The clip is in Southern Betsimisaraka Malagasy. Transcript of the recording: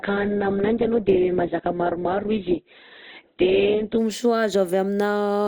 hanina aminanjy anao a de mazaka maromaro izy, de ny tombotsoa azo avy amina